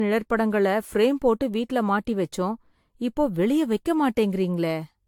நிழற்படங்களை frame போட்டு வீட்ல மாட்டி வெச்சோம்... இப்போ வெளியே வைக்க மாட்டேங்கறீங்களே...